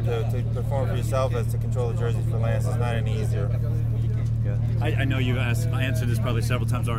to, to, perform for yourself as to control the jersey for Lance. It's not any easier. I, I know you've asked, I answered this probably several times already